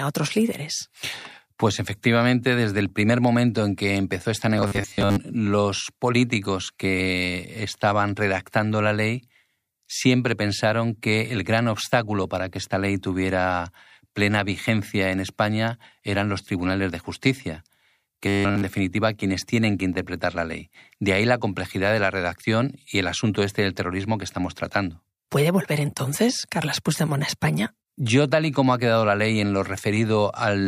a otros líderes. Pues efectivamente, desde el primer momento en que empezó esta negociación, los políticos que estaban redactando la ley siempre pensaron que el gran obstáculo para que esta ley tuviera plena vigencia en España eran los tribunales de justicia, que son en definitiva quienes tienen que interpretar la ley. De ahí la complejidad de la redacción y el asunto este del terrorismo que estamos tratando. ¿Puede volver entonces Carles Puigdemont a España? Yo, tal y como ha quedado la ley en lo referido